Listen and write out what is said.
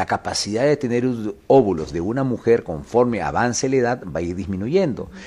capacidad de tener óvulos de una mujer conforme avance la edad va a ir disminuyendo.